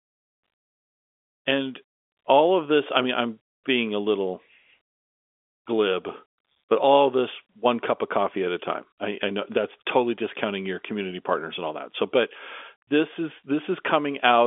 And all of this, I mean, I'm being a little glib, but all this one cup of coffee at a time. I, I know that's totally discounting your community partners and all that. So, but this is this is coming out